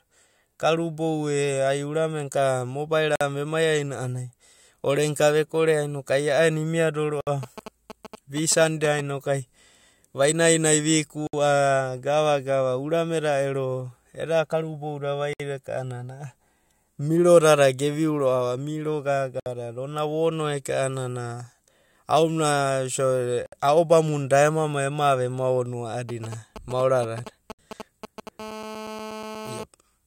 ikarubou e ai urame naka mobaela vemai aina a’anana orena ka vekorea noku ai a’aenane orena ka vekorea noku ai a’aenana imia do ro’ava, visanda noku ai vainainai vikua, gava gava urame da eda karubou da vaida eka’ananai miro dada geriu roa’va ino gaga dada, ona vo. ono eke’ananai aouiel isai ao’bamuna da ema- mai ema ono o a’adina maora da.